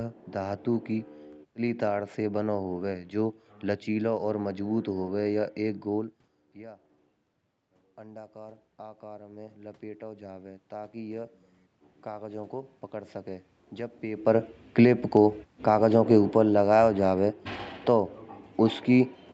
धातु की पतली तार से बना होवे, जो लचीला या मजबूती होवे या एक गोल या अंडाकार आकार में लपेटा जाबो, ताकि ये कागजों को पकड़ सके। जब पेपर क्लिप को कागजों के ऊपर लगाया जावे, तो उसकी